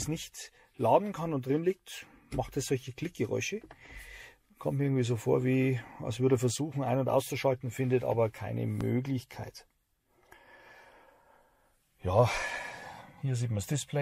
nicht laden kann und drin liegt, macht es solche Klickgeräusche. Kommt mir irgendwie so vor, wie als würde er versuchen, ein- und auszuschalten, findet aber keine Möglichkeit. Ja, hier sieht man das Display.